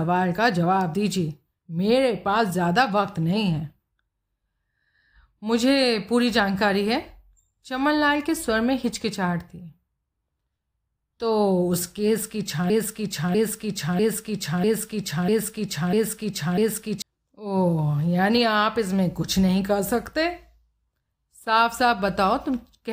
सवाल का जवाब दीजिए मेरे पास ज़्यादा वक्त नहीं है मुझे पूरी जानकारी है चमनलाल के स्वर में हिचकिचाहट थी तो उस केस की छानबीन ओह यानी आप इसमें कुछ नहीं कर सकते साफ साफ बताओ तुम